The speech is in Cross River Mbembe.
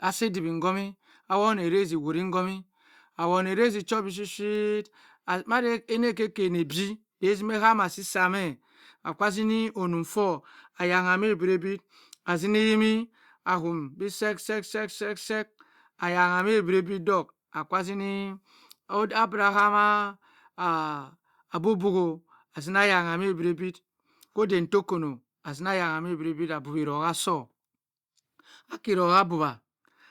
asy ediwi ngomi a wone arezy wuri gomi awoney erazy soh bishi shi madee ene ka ka ebie dimeh hama asi sa meh aka zini onun kwo ayangha ke ebira bi azini eyimi ahome bi sek sek ayangha kabriabri dolk akazini, abubuyi azima yanghe ke bire bi kode ntokon azimayan ke ediwiroha soh aka yan a buwi eroho soh.